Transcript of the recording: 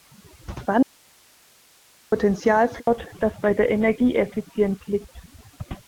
Wann Potenzial flott, das bei der Energieeffizienz liegt?